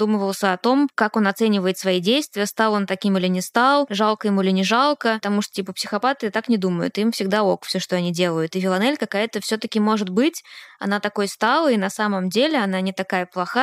задумывался о том, как он оценивает свои действия, стал он таким или не стал, жалко ему или не жалко, потому что, типа, психопаты так не думают, им всегда ок все, что они делают. И Виланель какая-то все таки может быть, она такой стала, и на самом деле она не такая плохая,